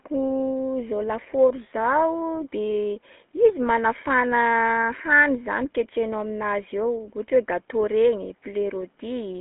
zao lafaoro zao, de izy manafana hany zany ketrehinao aminazy eo, ohatry hoe gateau regny, poulet roti